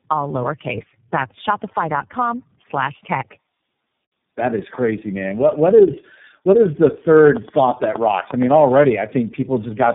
all lowercase. That's shopify.com slash tech. That is crazy, man. What what is what is the third thought that rocks? I mean, already I think people just got